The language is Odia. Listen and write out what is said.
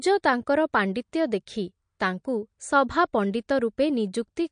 ତାଙ୍କର ପାଣ୍ଡିତ୍ୟ ଦେଖି, ତାଙ୍କୁ ସଭାପଣ୍ଡିତ ରୂପେ ନିଯୁକ୍ତି